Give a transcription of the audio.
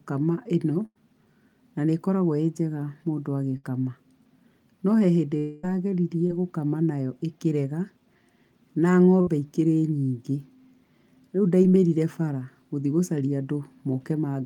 gũkama ĩno, na nĩĩkoragwo ĩ njega mũndũ agĩkama. No he hĩndĩ ndageririe gũkama na yo ikĩrega na ng'ombe ikĩrĩ nyingĩ. Rĩu ndaumĩrire bara gũthiĩ gũcaria andũ moke